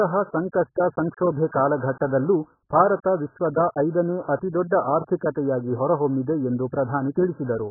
ಸಂಕಷ್ಟ ಸಂಕ್ಷೋಭೆ ಕಾಲಘಟ್ಟದಲ್ಲೂ ಭಾರತ ವಿಶ್ವದ ಐದನೇ ಅತಿದೊಡ್ಡ ಆರ್ಥಿಕತೆಯಾಗಿ ಹೊರಹೊಮ್ಮಿದೆ ಎಂದು ಪ್ರಧಾನಿ ತಿಳಿಸಿದರು.